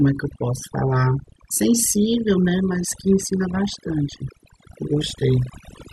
é que eu posso falar? Sensível, né? Mas que ensina bastante. Eu gostei.